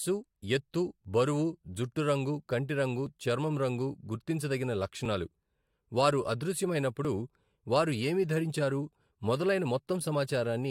ఎత్తు, బరువు, జుట్టు రంగు, కంటి రంగు, చర్మం రంగు, గుర్తించదగిన లక్షణాలు, వారు అదృశ్యమైనప్పుడు వారు ఏమి ధరించారు మొదలైన మొత్తం సమాచారాన్ని